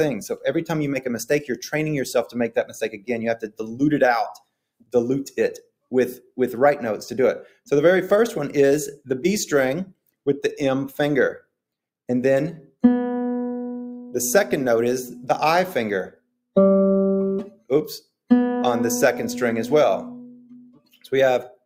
things. So every time you make a mistake, you're training yourself to make that mistake again. You have to dilute it out, dilute it with, with right notes to do it. So the very first one is the B string with the M finger. And then the second note is the I finger. Oops, on the second string as well. So we have